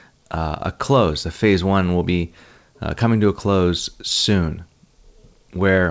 uh, a close. The phase one will be uh, coming to a close soon, where